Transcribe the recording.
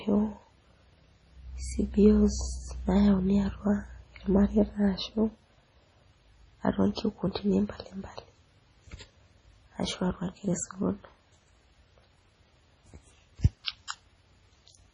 ashu CBO's naayauni atua ashu atua nkikundini mbali mbali ashu atua esokoni.